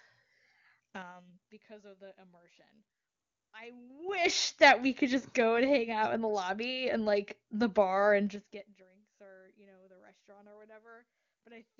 Um, because of the immersion. I wish that we could just go and hang out in the lobby and like the bar and just get drinks or, you know, the restaurant or whatever. But I think